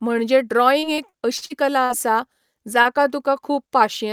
म्हणजे ड्रॉईंग एक अशी कला आसा जाका तुका खूब पाशयेंस